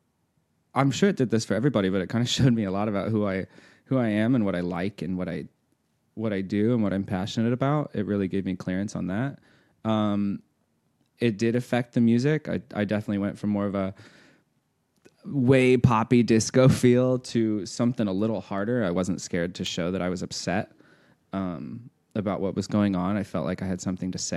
I'm sure it did this for everybody, but it kind of showed me a lot about who I who I am and what I like and what I what I do and what I'm passionate about. It really gave me clearance on that. Um, it did affect the music. I, I definitely went from more of a way poppy disco feel to something a little harder. I wasn't scared to show that I was upset um, about what was going on. I felt like I had something to